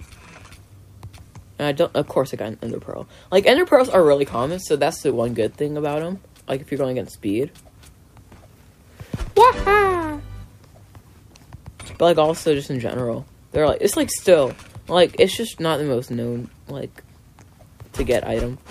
And I don't. Of course, I got an Ender Pearl. Like Ender Pearls are really common, so that's the one good thing about them. Like if you're going against speed. Waha! But like also just in general, they're like it's like still like it's just not the most known like to get item.